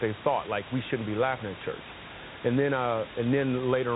they thought. Like we shouldn't be laughing at church, and then uh, and then later